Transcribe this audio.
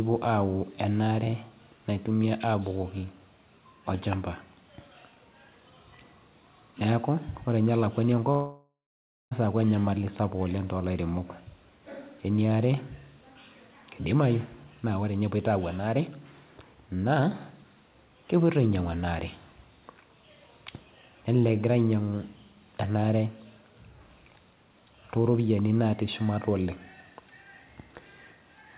pepuo au enaare naitumia abukoki olchamba. Neeku, ore nye elakwani enkop, keng'asa aku enyamali sapuk oleng tolairemok. Eniare, kidimayu na ore nye epoito au enaare, naa, kepoito ainyang'u enaare. Nelelek egira ainyang'u enaare toropiyiani natii shumata oleng.